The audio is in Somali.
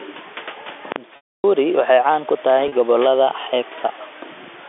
Msemburi waxay caan ku tahay gobollada xeebta.